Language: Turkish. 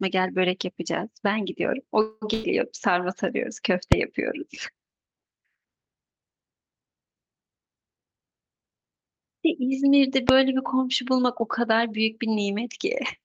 gel börek yapacağız. Ben gidiyorum. O geliyor. Sarma sarıyoruz, köfte yapıyoruz. İşte İzmir'de böyle bir komşu bulmak o kadar büyük bir nimet ki.